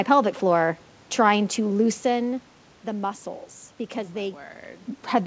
pelvic floor trying to loosen the muscles because oh, they word. have